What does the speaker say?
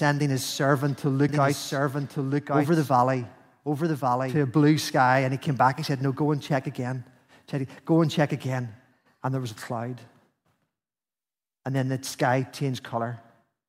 sending his servant to look out over the valley to a blue sky. And he came back and said, No, go and check again. Go and check again. And there was a cloud. And then the sky changed color